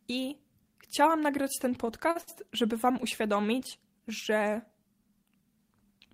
I chciałam nagrać ten podcast, żeby Wam uświadomić, że